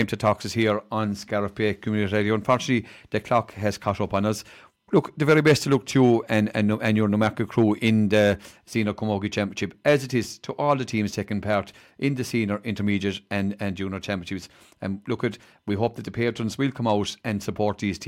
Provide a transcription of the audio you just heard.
to talk to us here on Scariff Bay Community Radio. Unfortunately, the clock has caught up on us. Look, the very best to look to you and, and, and your Newmarket crew in the Senior Camogie Championship, as it is to all the teams taking part in the Senior Intermediate and, and Junior Championships. And look at, we hope that the patrons will come out and support these